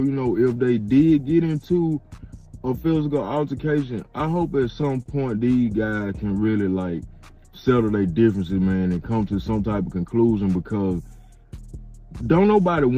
you know, if they did get into a physical altercation, I hope at some point these guys can really like settle their differences, man, and come to some type of conclusion because don't nobody